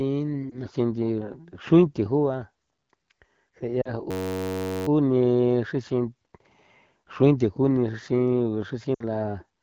thi naxinchi xrui thijua je'ia uni xruixi xruin thi juni xi xruixila